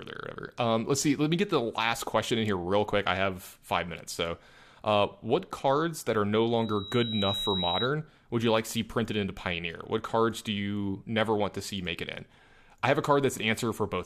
further. Um, let's see. Let me get the last question in here real quick. I have five minutes. So, uh, what cards that are no longer good enough for modern would you like to see printed into Pioneer? What cards do you never want to see make it in? I have a card that's an answer for both